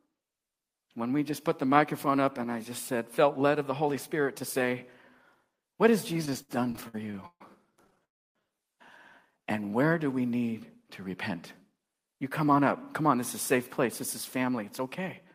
when we just put the microphone up and I just said, felt led of the Holy Spirit to say, What has Jesus done for you? And where do we need to repent? You come on up. Come on, this is a safe place. This is family. It's okay.